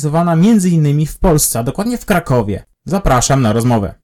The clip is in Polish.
m.in. w Polsce, a dokładnie w Krakowie. Zapraszam na rozmowę.